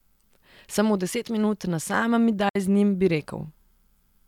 Samo deset minut na samem mi daj z njim, bi rekel.